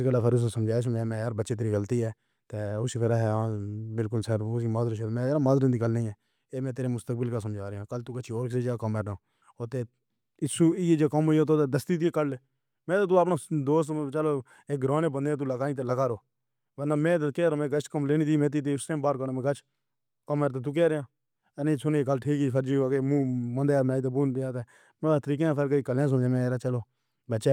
طرح سمجھایا جاے میرے بچے دی غلطی ہے اُسنوں پھر بالکل شاید اوہ وی مادری وچ مادر نکلنی ہے۔ اِدھر تیرے مُستقبل دا سمجھا رہے ہن۔ کل تُو کتھے تے کم آؤ۔ تے ایہ جو کم ہو جاندا ہے دس تاریخ کوں گھن۔ میں تاں اپنا دوست اک گراݨیں بندے کوں لگائی تاں لگا رو۔ ورنہ میں تاں خیر وچ کم گھنݨ دی تاں اُس وچ۔ مگر تُو کیہہ کہہ رہیا ہے؟ سݨیے، کل ٹھیک ہی فریبی بندے نے بول دتا سی کہ فرق کل توں ہی میرا چلو۔ بچے